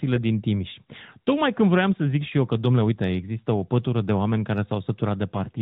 din Timiș. Tocmai când vroiam să zic și eu că, domnule, uite, există o pătură de oameni care s-au săturat de partide